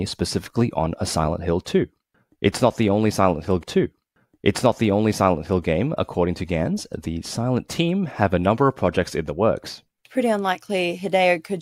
specifically on a Silent Hill 2. It's not the only Silent Hill game, according to Gans. The Silent team have a number of projects in the works. Pretty unlikely Hideo